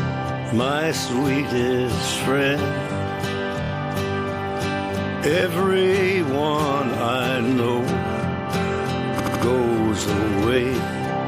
My sweetest friend. Everyone I know away